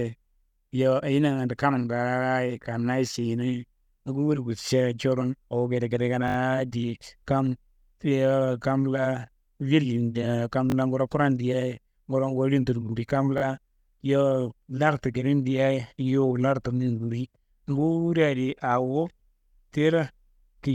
ye, yowo ayi nangando kamma ngaaye kannayi ceyinaye. Nguriyi gulcaya, curon awo gedegede kadaa diye, kam yowo kam laa villin daa kam laa nguro kura n dia- ye, nguro woli n tudu nguriyi, kam laa yowo lartu ngeden dia- ye yuwu lartungun nguwuriyi, nguriyi adi awo tiro